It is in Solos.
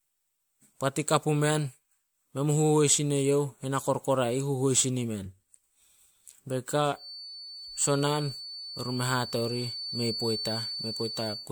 Poat i ka pumen, men mu huhois sin e youh, henekorkora ih, huhois sin imen. Bei ka, mes o naan, be run me hate orih, "Mei poit ah. Mei poit ah kui